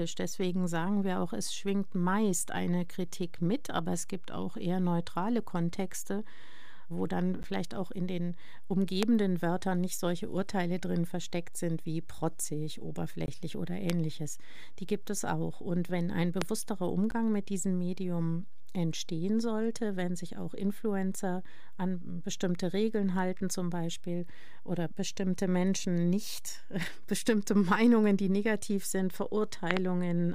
Deswegen sagen wir auch, es schwingt meist eine Kritik mit, aber es gibt auch eher neutrale Kontexte wo dann vielleicht auch in den umgebenden Wörtern nicht solche Urteile drin versteckt sind wie protzig, oberflächlich oder ähnliches. Die gibt es auch. Und wenn ein bewussterer Umgang mit diesem Medium entstehen sollte, wenn sich auch Influencer an bestimmte Regeln halten zum Beispiel oder bestimmte Menschen nicht, bestimmte Meinungen, die negativ sind, Verurteilungen,